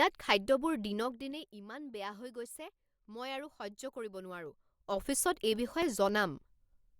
ইয়াত খাদ্যবোৰ দিনক দিনে ইমান বেয়া হৈ গৈছে। মই আৰু সহ্য কৰিব নোৱাৰোঁ, অফিচত এই বিষয়ে জনাম।